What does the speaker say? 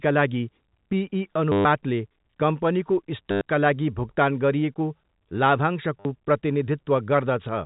लागि, पिई अनुपातले कम्पनीको स्टकका लागि भुक्तान गरिएको लाभांशको प्रतिनिधित्व गर्दछ।